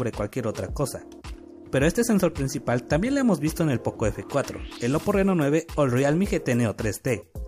cualquier otra cosa, pero este sensor principal también lo hemos visto en el Poco F4, el Oppo Reno 9 o el Realme GT Neo 3T,